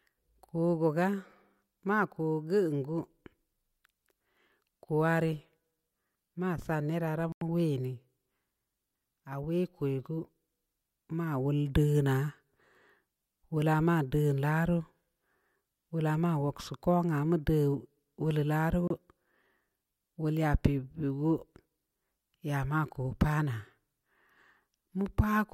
Ko koga'a mako guungu kowarə ma cha nə rəra bwunii awə kwa gu ma wul də na'a wula ma də larrə wula ma waksuko mamudə wu lə larrə wulə ya pii pigue ya maku pa'ana mu pə